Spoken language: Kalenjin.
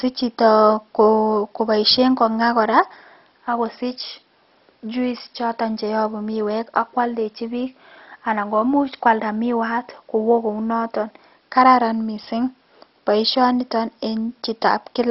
chito koboisien kongaa koraa ak kosich choton juice cheyobu miwek ak kwoldechi bik anan komuch kwalda miwat ak kowo kounoniton , Kararan misink boisioniton en chitab kila